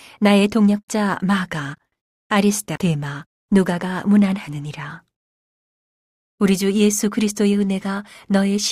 나의 동력자 마가, 아리스다고, 데마, 누가가 무난하느니라. 우리 주 예수 그리스도의 은혜가 너의